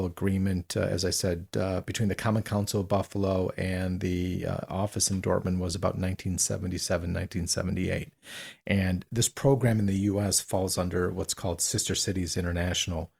agreement, uh, as I said, uh, between the Common Council of Buffalo and the uh, office in Dortmund was about 1977, 1978. And this program in the US falls under what's called Sister Cities International,